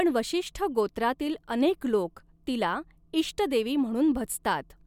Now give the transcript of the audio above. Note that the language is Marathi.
वशिष्ठ गोत्रातील अनेक लोक तिला इष्टदेवी म्हणून भजतात.